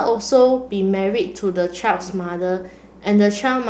also be married to the child's mother and the child